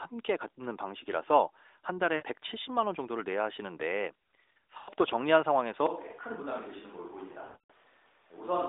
함께 갖는 방식이라서 한 달에 170만 원 정도를 내야 하시는데 사업도 정리한 상황에서 꽤 큰 부담이 되시는 걸로 보입니다. 예, 우선